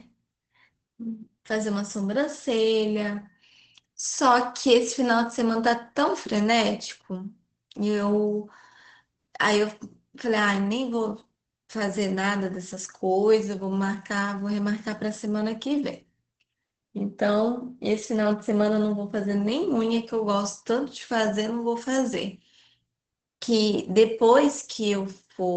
Fazer uma sobrancelha. Só que esse final de semana tá tão frenético, e eu aí eu falei, ai, nem vou fazer nada dessas coisas, vou marcar, vou remarcar pra semana que vem. Então, esse final de semana eu não vou fazer nem unha que eu gosto tanto de fazer, não vou fazer. Que depois que eu